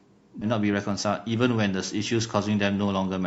not be reconciled even when the issues causing them no longer